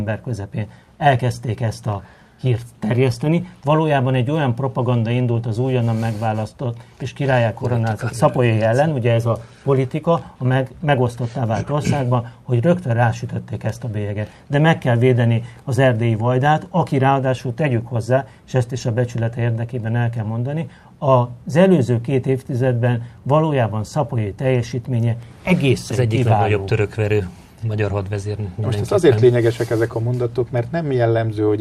közepén elkezdték ezt a hírt terjeszteni. Valójában egy olyan propaganda indult az újonnan megválasztott és királyá koronázott szapolyai ellen, ugye ez a politika, a meg, megosztottá vált országban, hogy rögtön rásütötték ezt a bélyeget. De meg kell védeni az erdélyi vajdát, aki ráadásul tegyük hozzá, és ezt is a becsülete érdekében el kell mondani, az előző két évtizedben valójában Szapolyai teljesítménye egészen Ez egyik kiváló. legnagyobb törökverő magyar hadvezér. Most ez azért lényegesek ezek a mondatok, mert nem jellemző, hogy